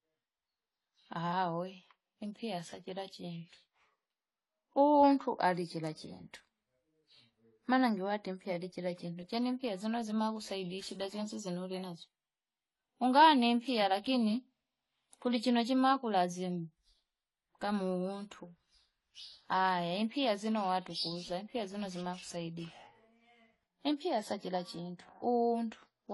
Aaawe, mpia asa chila chiyentu. Uuuntu alichila chiyentu. Manangi watu mpia alichila chiyentu. Chani mpia zinu wazima kuusaidichi, daziunzi zinurinazu. Ungawa ni mpia, lakini kulichinojima kulazimu. Kamu uuntu. Awe, mpia zinu watu kuuza. Mpia zinu wazima kuusaidichi. Mpia asa chila chiyentu. Uuuntu